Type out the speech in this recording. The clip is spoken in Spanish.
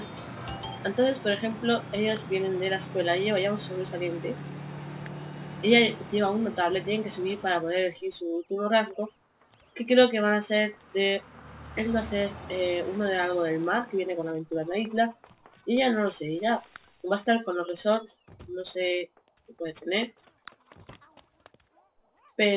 entonces por ejemplo ellas vienen de la escuela y lleva ya un sobresaliente ella lleva un notable tienen que subir para poder elegir su último rasgo que creo que van a ser de él va a ser eh, uno de algo del mar que viene con aventura en la isla y ella no lo sé ella va a estar con los resorts no sé qué puede tener